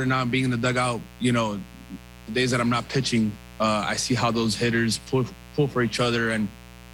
now, being in the dugout, you know, the days that I'm not pitching, uh, I see how those hitters pull, pull for each other and